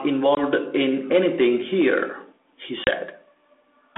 involved in anything here," he said.